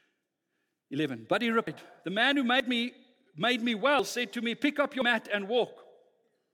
11. But he replied, The man who made me, made me well said to me, Pick up your mat and walk.